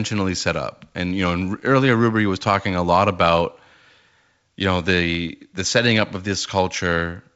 intentionally set up, and you know earlier Rubie was talking a lot about you know the the setting up of this culture,